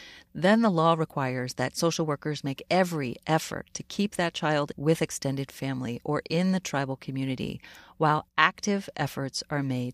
Then the law requires that social workers make every effort to keep that child with extended family or in the tribal community, while active efforts are made